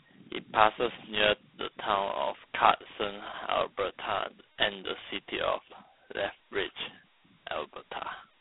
It passes near the town of Cardston, Alberta, and the city of Lethbridge, Alberta.